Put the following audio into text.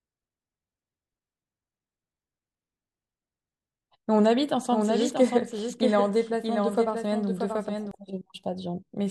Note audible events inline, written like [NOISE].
On habite ensemble, c'est juste que [LAUGHS] il est en déplacement deux fois par semaine, donc deux fois par semaine, je ne mange pas de viande. Mais